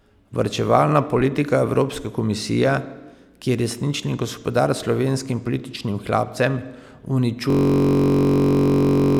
Varčevalna politika evropske komisije, ki je resnični gospodar slovenskim političnim hlapcem, uničuje socialne